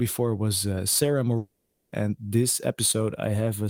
before was uh, Sarah Morocki, and this episode I have a